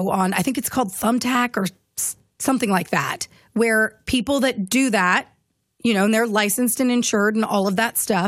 on, I think it's called Thumbtack or something like that, where people that do that, you know, and they're licensed and insured and all of that stuff